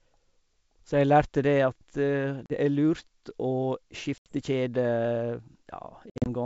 Så jeg lærte det at det er lurt å skifte kjede, ja, en